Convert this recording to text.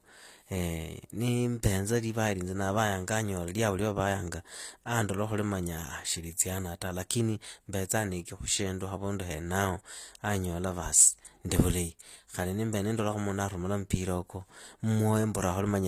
niimbenza livaya liinze ndavayanga anyola lyavo lya vavayanga andola khuli shi litsyana tawe. Lakini mbetsa ndekikhu shindu awenao andola aah ndi vulahi. Khali nindole mundu naarumula mupiraoko. myoyo mbura khuli